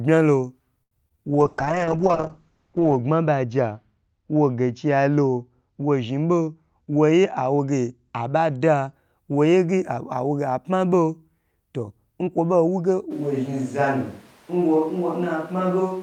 bma lo wo bo wo kayan bwa kwo wo gbma ba ga wo gaiciye lo wo zhi bo woye awoge abe ada woge wowo ge abe pma ho tonkwobo wuge wo zhi zanu nwo nwo nnapma bo